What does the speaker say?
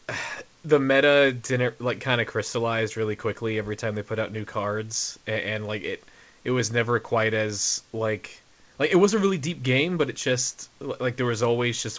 uh, the meta didn't like kind of crystallized really quickly every time they put out new cards and, and like it it was never quite as like like it was a really deep game, but it just like there was always just